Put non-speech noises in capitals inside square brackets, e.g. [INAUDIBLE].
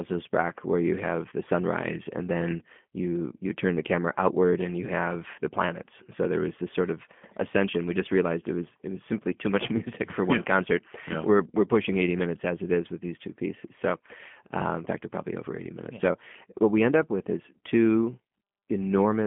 also Sprach, where you have the sunrise, and then you you turn the camera outward, and you have the planets. So there was this sort of ascension. We just realized it was it was simply too much [LAUGHS] music for one yeah. concert. Yeah. We're we're pushing eighty minutes as it is with these two pieces. So um, in fact, we're probably over eighty minutes. Yeah. So what we end up with is two enormous,